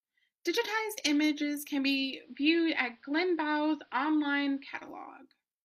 Digitised images can be viewed at Glenbow's online catalogue.